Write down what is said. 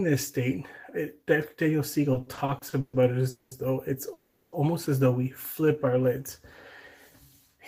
this state, it, Daniel Siegel talks about it as though it's almost as though we flip our lids. He